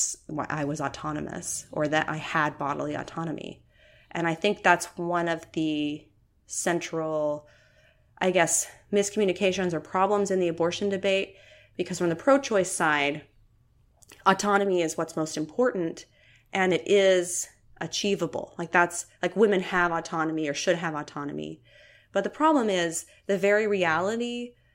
I was autonomous or that I had bodily autonomy. And I think that's one of the central, I guess, miscommunications or problems in the abortion debate. Because from the pro choice side, autonomy is what's most important and it is achievable. Like that's like women have autonomy or should have autonomy. But the problem is the very reality